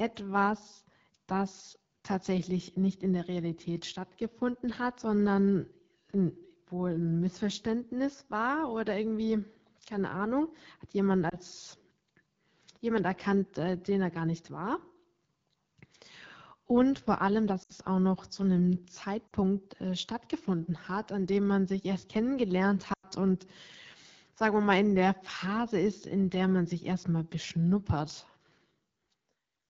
etwas, das tatsächlich nicht in der Realität stattgefunden hat, sondern wohl ein Missverständnis war oder irgendwie, keine Ahnung, hat jemand als jemand erkannt, äh, den er gar nicht war und vor allem, dass es auch noch zu einem Zeitpunkt äh, stattgefunden hat, an dem man sich erst kennengelernt hat und sagen wir mal in der Phase ist, in der man sich erstmal beschnuppert.